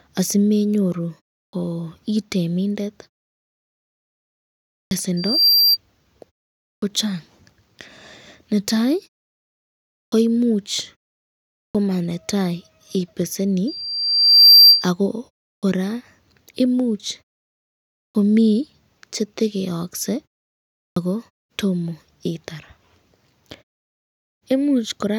asimenyoru koo itemindet besendoo kochang, netai ko imuch komanetai ibeseni ako kora imuch komii chetokeyokse ako tomo itar, imuch kora